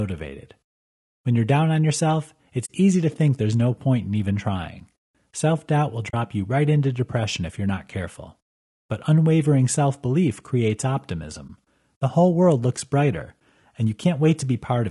motivated. When you're down on yourself, it's easy to think there's no point in even trying. Self doubt will drop you right into depression if you're not careful. But unwavering self belief creates optimism. The whole world looks brighter, and you can't wait to be part of